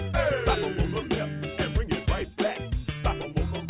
Hey. Stop on the left and bring it right back. Stop on the